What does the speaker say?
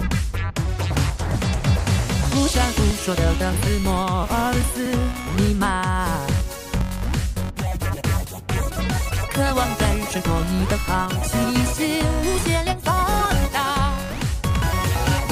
不闪诉说的字母、数字、密码，渴望在水波你的好奇心无限连发。